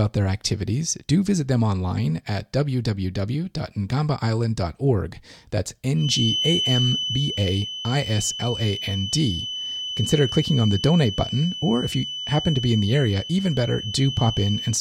about their activities, do visit them online at www.ngambaisland.org. That's N G A M B A I S L A N D consider clicking on the donate button, or if you happen to be in the area, even better, do pop in and